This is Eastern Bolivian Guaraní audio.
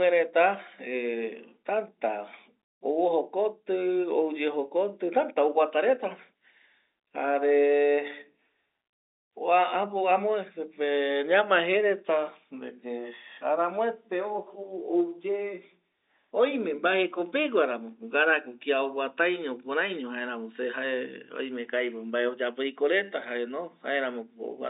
Amogüereta tata oguata reta amopevese ñamae jereta, oime vae jekopegua ko gara ko kia oguataiño, oime ko mbae oyapo reta jae jarea mo ko oguata